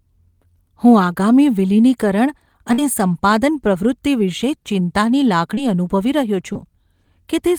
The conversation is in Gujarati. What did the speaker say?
હું આગામી વિલિનીકરણ અને સંપાદન પ્રવૃત્તિ વિશે ચિંતાની લાગણી અનુભવી રહ્યો છું કે તે